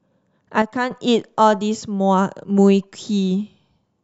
I can't eat all this Mui Kee